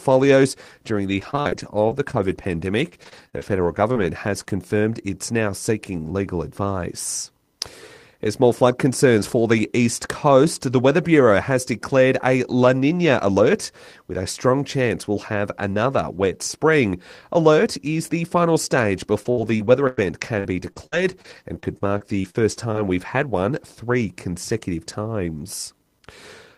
portfolios during the height of the COVID pandemic. The federal government has confirmed it's now seeking legal advice. As more flood concerns for the East Coast. The Weather Bureau has declared a La Nina alert with a strong chance we'll have another wet spring. Alert is the final stage before the weather event can be declared and could mark the first time we've had one three consecutive times.